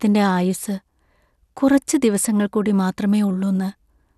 ആയുസ്സ് കുറച്ച് ദിവസങ്ങൾ കൂടി മാത്രമേ ഉള്ളൂന്ന്